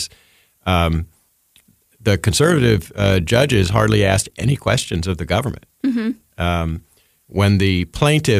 Um, the conservative uh, judges hardly asked any questions of the government. Mm-hmm. Um, when the plaintiffs,